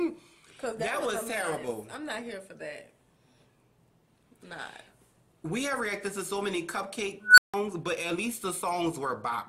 Cause that, that was, was terrible. I'm not here for that. Not we have reacted to so many cupcake songs, but at least the songs were bops.